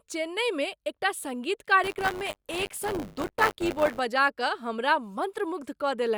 चेन्नइमे एकटा सङ्गीत कार्यक्रममे एक सङ्ग दूटा कीबोर्ड बजा कऽ हमरा मन्त्रमुग्ध कऽ